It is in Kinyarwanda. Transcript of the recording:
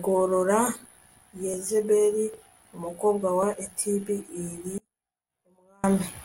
arongora yezebeli umukobwa wa etib ili umwami